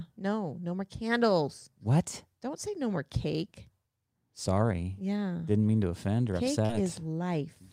No, no more candles. What? Don't say no more cake. Sorry. Yeah. Didn't mean to offend or Cake upset. Is life.